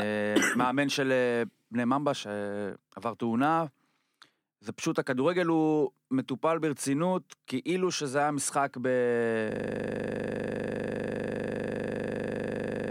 אה, מאמן של אה, בני ממבה שעבר תאונה. זה פשוט הכדורגל הוא מטופל ברצינות כאילו שזה היה משחק